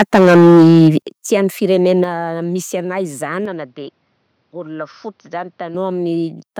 amin'ny tiàn'ny firenena misy anahy izahana de bôla foty zany, hitanao amin'ny